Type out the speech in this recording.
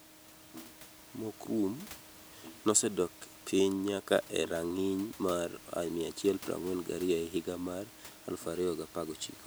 mokrum, nosedok piny nyaka e rang’iny mar 142 e higa mar 2016.